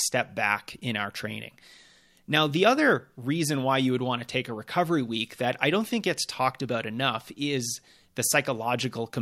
step back in our training. Now, the other reason why you would want to take a recovery week that I don't think gets talked about enough is the psychological